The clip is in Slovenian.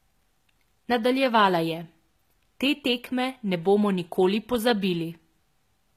Nadaljevala je: "Te tekme ne bomo nikoli pozabili.